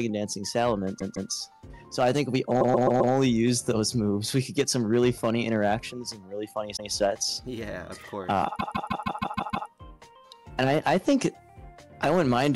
Dancing Salamence. So I think if we only used those moves, we could get some really funny interactions and really funny sets. Yeah, of course. Uh, and I, I think I wouldn't mind